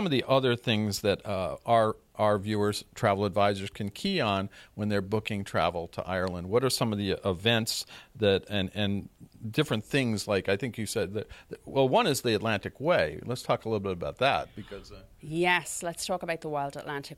of the other things that uh, our our viewers, travel advisors, can key on when they're booking travel to Ireland? What are some of the events that and and different things like I think you said that, that well, one is the Atlantic Way. Let's talk a little bit about that because uh, yes, let's talk about the Wild Atlantic